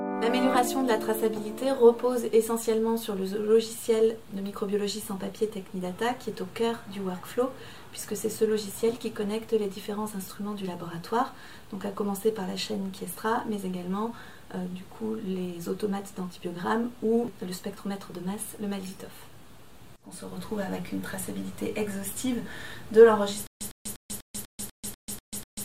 L'amélioration de la traçabilité repose essentiellement sur le logiciel de microbiologie sans papier Technidata qui est au cœur du workflow puisque c'est ce logiciel qui connecte les différents instruments du laboratoire, donc à commencer par la chaîne Kiestra, mais également euh, du coup les automates d'antibiogrammes ou le spectromètre de masse, le mazitoff on se retrouve avec une traçabilité exhaustive de l'enregistrement